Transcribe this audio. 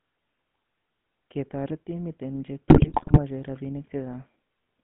Ketoret timit en cheptulit komoche rapinik chechang